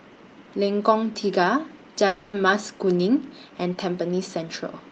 Lengkong Tiga Jalan Mas Kuning and Tampines Central